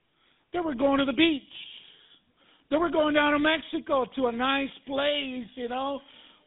They were going to the beach. They were going down to Mexico to a nice place, you know,